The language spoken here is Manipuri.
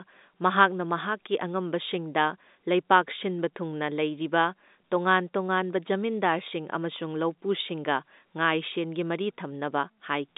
ꯃꯍꯥꯛꯅ ꯃꯍꯥꯛꯀꯤ ꯑꯉꯝꯕꯁꯤꯡꯗ ꯂꯩꯕꯥꯛ ꯁꯤꯟꯕ ꯊꯨꯡꯅ ꯂꯩꯔꯤꯕ ꯇꯣꯉꯥꯟ ꯇꯣꯉꯥꯟꯕ ꯖꯃꯤꯟꯗꯥꯔꯁꯤꯡ ꯑꯃꯁꯨꯡ ꯂꯧꯄꯨꯁꯤꯡꯒ ꯉꯥꯢ ꯁꯦꯟꯒꯤ ꯃꯔꯤ ꯊꯝꯅꯕ ꯍꯥꯢꯈꯤ